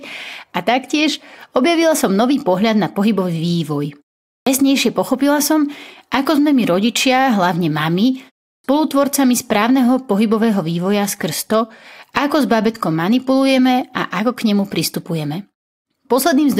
a taktiež objavila som nový pohľad na pohybový vývoj – Presnejšie pochopila som, ako sme my rodičia, hlavne mami, spolutvorcami správneho pohybového vývoja skrz to, ako s babetkom manipulujeme a ako k nemu pristupujeme. Posledným